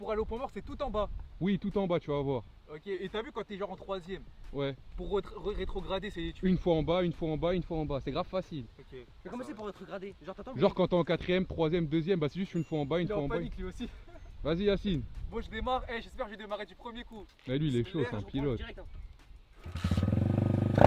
pour aller au point mort, c'est tout en bas. Oui, tout en bas, tu vas voir. Ok, et t'as vu quand t'es genre en troisième Ouais. Pour rétrograder, c'est. Une fois en bas, une fois en bas, une fois en bas. C'est grave facile. Ok. Mais comment c'est pour rétrograder Genre, t'attends. Genre, quand t'es en quatrième, troisième, deuxième, bah c'est juste une fois en bas, une fois en, bas. Il est en panique lui aussi. Vas-y, Yacine. Bon, je démarre. Eh, j'espère que je vais démarrer du premier coup. Mais lui, il est chaud, c'est un pilote. Hein.